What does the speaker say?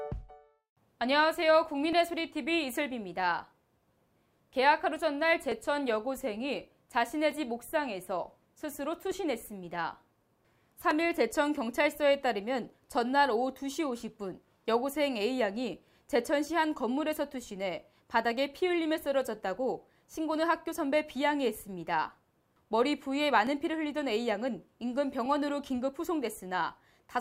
안녕하세요. 국민의 소리TV 이슬비입니다. 계약 하루 전날 제천 여고생이 자신의 집 옥상에서 스스로 투신했습니다. 3일 제천 경찰서에 따르면 전날 오후 2시 50분 여고생 A양이 제천시 한 건물에서 투신해 바닥에 피 흘림에 쓰러졌다고 신고는 학교 선배 B양이 했습니다. 머리 부위에 많은 피를 흘리던 A양은 인근 병원으로 긴급 후송됐으나